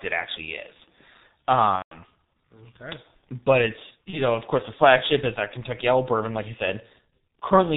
it actually is. Um, okay but it's you know of course the flagship is that Kentucky Owl bourbon, like I said, currently